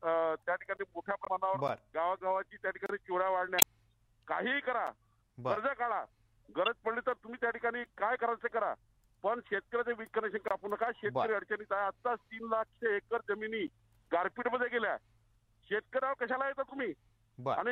त्या ठिकाणी मोठ्या प्रमाणावर गावागावाची त्या ठिकाणी चिवड्या वाढणे काहीही करा कर्ज काढा गरज पडली तर तुम्ही त्या ठिकाणी काय करायचं करा पण शेतकऱ्याचे वीज कनेक्शन कापू नका शेतकरी अडचणीत आहे आता तीन लाखशे एकर जमिनी गारपीटमध्ये गेल्या शेतकऱ्यावर कशाला येतात तुम्ही आणि